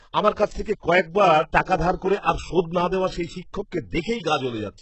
আমার কাছ থেকে কয়েকবার টাকা ধার করে আর শোধ না দেওয়া সেই শিক্ষককে দেখেই গা জ্বলে যাচ্ছিল।